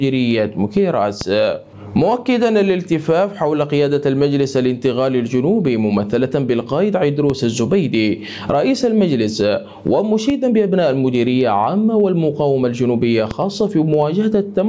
مديرية مكيراس مؤكدا الالتفاف حول قيادة المجلس الانتقالي الجنوبي ممثلة بالقائد عيدروس الزبيدي رئيس المجلس ومشيدا بأبناء المديرية عامة والمقاومة الجنوبية خاصة في مواجهة